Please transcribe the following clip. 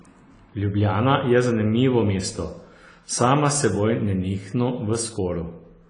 Ljubljana je zanimivo mesto, sama s seboj nenehno v sporu.